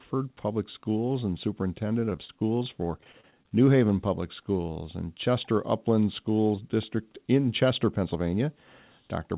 Public Schools, and superintendent of schools for New Haven Public Schools and Chester Upland Schools District in Chester, Pennsylvania. Dr.